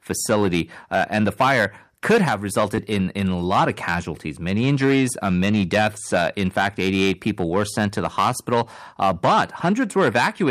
facility. Uh, and the fire could have resulted in, in a lot of casualties, many injuries, uh, many deaths. Uh, in fact, 88 people were sent to the hospital, uh, but hundreds were evacuated,